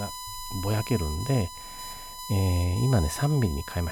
がぼやけるんで、えー、今ね、3mm に変えまし